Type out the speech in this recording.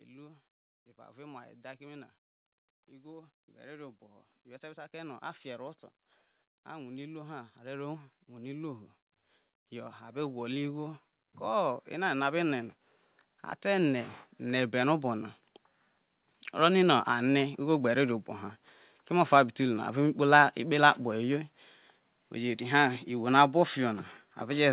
elu eva ve mua edha keme na igho gbe ro iri oboho yo we te be ta kie no a fi ero hoto awune iruo ha a re ro wune iruo yo abe gwolo igho ko enane no abe ne na a te ne nebe no obo na oronino a ne igho gbe ro ki obo ha keme ofa abiti lu na ave mu ikpele akpo eyo, we je ri ha iwo no abo fiho na ave je